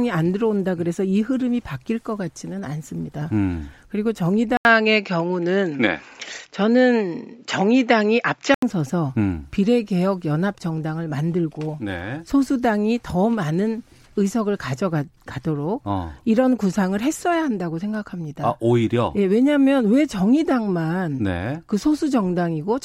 안 들어온다 그래서 이 흐름이 바뀔 것 같지는 않습니다. 음. 그리고 정의당의 경우는 네. 저는 정의당이 앞장서서 음. 비례개혁 연합정당을 만들고 네. 소수당이 더 많은 의석을 가져가도록 어. 이런 구상을 했어야 한다고 생각합니다. 아, 오히려? 예, 왜냐하면 왜 정의당만 네. 그 소수 정당이고